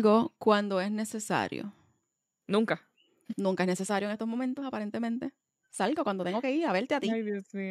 cuando es necesario. Nunca. Nunca es necesario en estos momentos, aparentemente. Salgo cuando tengo que ir a verte a ti. Ay, Dios mío.